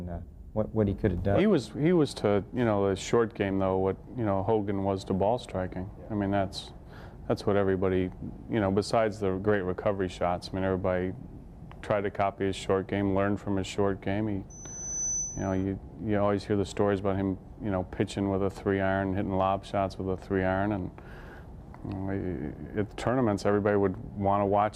and uh, what, what he could have done. He was he was to you know the short game though what you know Hogan was to ball striking. I mean that's that's what everybody, you know, besides the great recovery shots, I mean, everybody Try to copy his short game, Learn from his short game. He, you know, you, you always hear the stories about him, you know, pitching with a three iron, hitting lob shots with a three iron, and you know, he, at tournaments everybody would want to watch